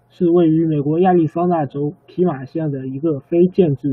是位于美国亚利桑那州皮马县的一个非建制